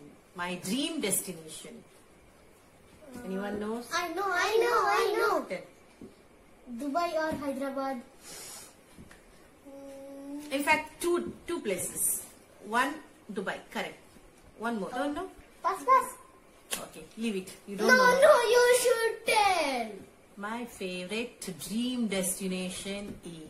my dream destination? Anyone um, knows? I know, I know, I know. Dubai or Hyderabad. Mm. In fact, two two places. One Dubai, correct. One more. Don't know? Pass, pass. Okay, leave it. You don't no, know. No, no, you should tell. My favorite dream destination